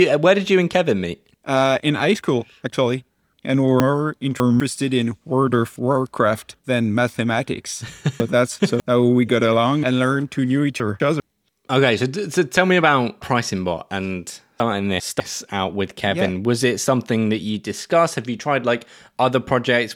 Where did you and Kevin meet? uh, in high school, actually. And we were more interested in World of Warcraft than mathematics. so that's how we got along and learned to know each other. Okay, so, so tell me about Pricing Bot and starting this out with Kevin. Yeah. Was it something that you discussed? Have you tried like other projects